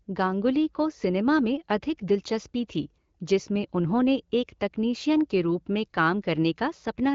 गांगुली को सिनेमा में अधिक दिलचस्पी थी, जिसमें उन्होंने एक तकनीशियन के रूप में काम करने का सपना